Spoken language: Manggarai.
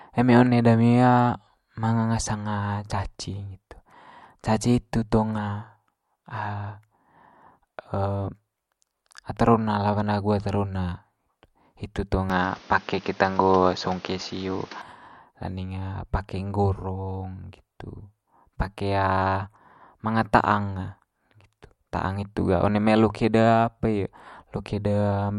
eme one dami manga ngasang caci nggitu. Caci hitu tong ata rona lawan agu ata rona, hitu tong pake keta nggo songke sio, landing pake nggorong nggitu pake manga ta'ang nggitu. Ta'ang hitu ga one mai loke de loke de